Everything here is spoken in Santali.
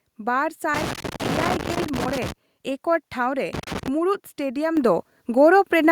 ᱒᱗᱕ ᱮᱠᱚᱨ ᱴᱷᱟᱶ ᱨᱮ ᱢᱩᱲᱩᱫ ᱥᱴᱮᱰᱤᱭᱟᱢ ᱫᱚ ᱜᱚᱨᱚᱵᱽ ᱨᱮᱱᱟᱜ